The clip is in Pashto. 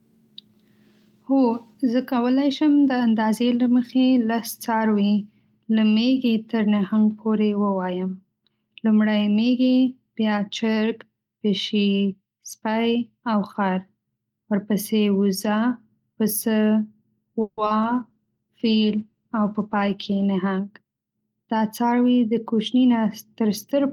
هو، زه کولی شم د اندازې له مخې لس څاروي له مېږې تر نهنګ پورې ووایم: لومړی مېږی، بیا چرګ، پشي، سپی او خر. ورپسې وزه، پسه، غوا، فیل، او په پای کې نهنګ. دا څاروي د کوچني نه تر ستر